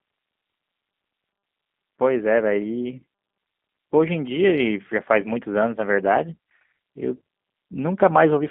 Pois é, velho. E hoje em dia, e já faz muitos anos, na verdade, eu nunca mais ouvi